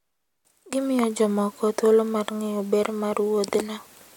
Gimiyo jomoko thuolo mar ng'eyo ber mar wuodhno.